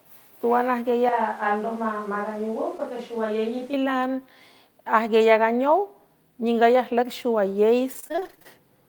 tuan ajgieyalndom maganeowüw porque xowayey nipilan ajguiey aganeow ningay ajlüc xowayey süjc